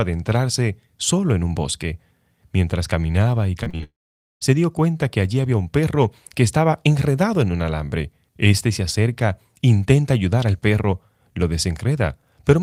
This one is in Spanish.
adentrarse solo en un bosque. Mientras caminaba y caminaba, se dio cuenta que allí había un perro que estaba enredado en un alambre. Este se acerca, intenta ayudar al perro, lo desencreda, pero